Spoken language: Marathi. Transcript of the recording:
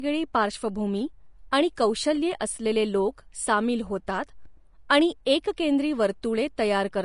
पार्श्वभूमी आणि कौशल्ये असलेले लोक सामील होतात आणि एककेंद्री वर्तुळे तयार